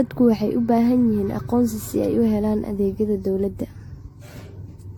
Dadku waxay u baahan yihiin aqoonsi si ay u helaan adeegyada dawladda.